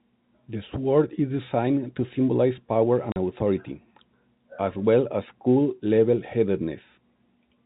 The sword is designed to symbolize power and authority, as well as cool level-headedness.